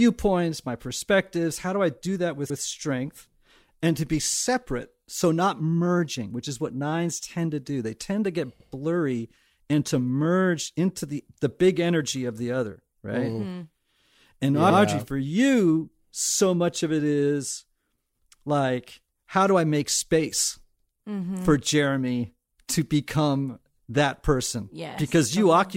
viewpoints, my perspectives. How do I do that with strength? And to be separate, so not merging, which is what nines tend to do. They tend to get blurry and to merge into the, the big energy of the other, right? Mm-hmm. mm-hmm. And yeah. Audrey, for you, so much of it is like, how do I make space mm-hmm. for Jeremy to become that person? Yes. Because you